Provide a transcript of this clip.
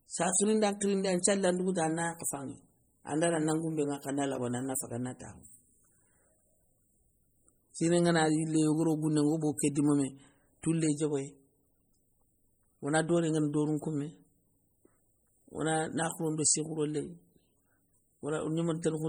Safirinda nkhirindé, an nthiali an ndougouta ana yankha fanŋéŋa, anda ri ana ngoumbé nŋwankhi ana labandi ana faga ana takhoundi. Siné ngana yilé ogo gounéŋa ogo bogou ké dima mé, toulé diébéyé, ona doré ngana dorou nkoumé, ona na khouro ndo si khouro léy, ona one gnamana ténékhoundé